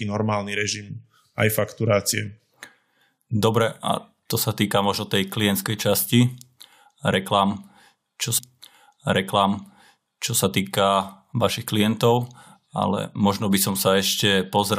normálny režim aj fakturácie. Dobre, a to sa týka možno tej klientskej časti reklam, čo sa týka vašich klientov, ale možno by som sa ešte pozrel